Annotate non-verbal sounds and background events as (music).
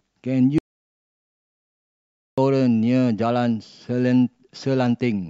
can restaurant near Jalan (unintelligible) Selanting